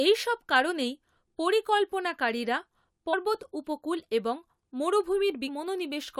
এই সব কারণেই পরিকল্পনাকারিরা পর্বত উপকূল এবং মরুভূমির মনোনিবেশ